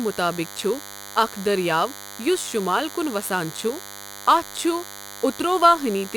مُطٲبق چھُ اکھ دٔریاو یُس شمال کُن وسان چھُ اَتھ چھُ اترواہنی تہِ